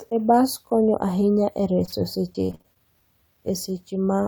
e bas konyo ahinya e reso seche e seche ma